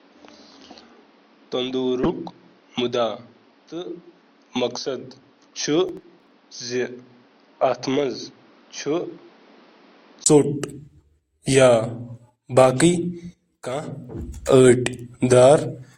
Oven کَمہِ مقصدٕچ کٲم چھِ کران اوونُک مقصد کیا چُھ؟ اوونُک مقصد چُھ رَنُن، بیکنگ، گرم کرُن تہٕ مُختٔلِف